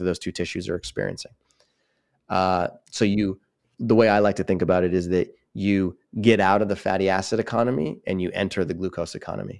of those two tissues are experiencing uh, so you the way I like to think about it is that you get out of the fatty acid economy and you enter the glucose economy